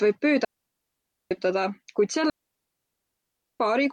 võib püüda harjutada, kuid sellega paari